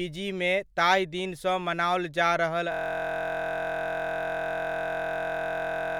फिजीमे ताही दिनसँ मनाओल जा रहल